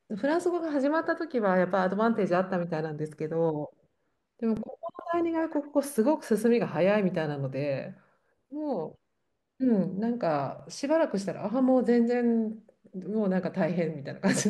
フランス語が始まった時はやっぱアドバンテージあったみたいなんですけど、でもここの第二外国語すごく進みが早いみたいなので、もううん、なんかしばらくしたら、ああ、もう全然、もうなんか大変みたいな感じ